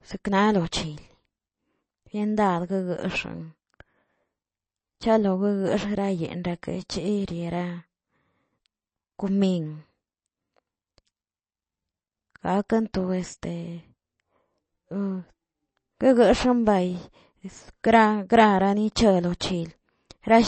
seknalo chi, biendsad gueguexan chalonguexayeran keche riera komin, gakntoꞌ este peguexan bay eskra kragarani nichelo chil